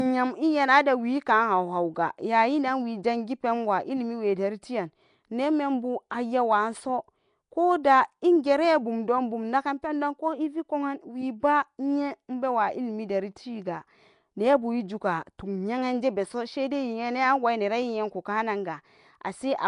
dem invena the wekan hawhawga ainen we zangepen an ilimi we deri teyan nemembu iyewan so koda igera bumdon nagan pen don iya dari tega ko ive konyan wa ilimi derite nebu izuga toknyan sebe so sai an wananza iyeko kanan gan ase